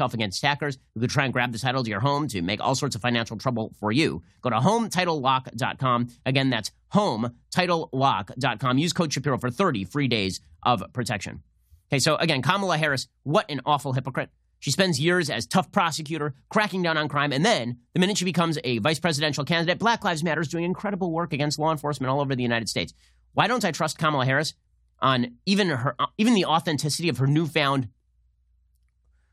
against hackers who could try and grab the title to your home to make all sorts of financial trouble for you. Go to HometitleLock.com. Again, that's home, titlelock.com. Use code Shapiro for 30 free days of protection. Okay, so again, Kamala Harris, what an awful hypocrite. She spends years as tough prosecutor, cracking down on crime, and then the minute she becomes a vice presidential candidate, Black Lives Matter is doing incredible work against law enforcement all over the United States. Why don't I trust Kamala Harris on even her uh, even the authenticity of her newfound